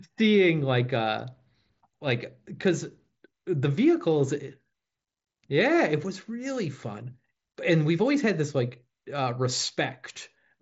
seeing like uh Like, because the vehicles, yeah, it was really fun. And we've always had this like uh respect